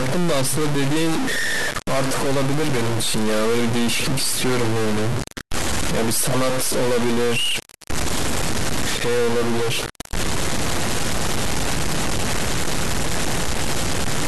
yaptım da aslında dediğin artık olabilir benim için ya. Böyle bir değişiklik istiyorum yani. Ya bir sanat olabilir, şey olabilir.